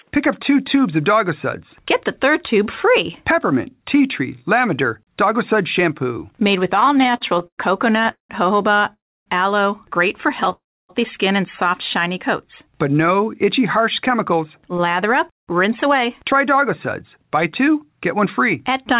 Pick up two tubes of Doggo Suds. Get the third tube free. Peppermint, tea tree, lavender, Doggo Sud shampoo. Made with all natural coconut, jojoba, aloe. Great for healthy skin and soft, shiny coats. But no itchy, harsh chemicals. Lather up, rinse away. Try Doggo Suds. Buy two, get one free. At